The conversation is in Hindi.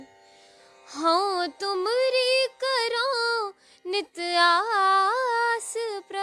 हाँ तुमरी करो नित आस